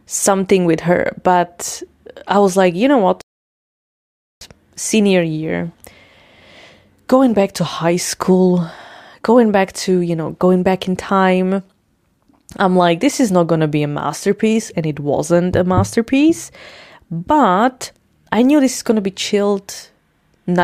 something with her. But I was like, you know what? Senior year, going back to high school, going back to, you know, going back in time. I'm like, this is not going to be a masterpiece. And it wasn't a masterpiece. But I knew this is going to be chilled,